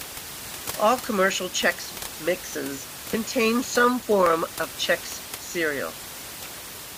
All commercial Chex mixes contain some form of Chex cereal.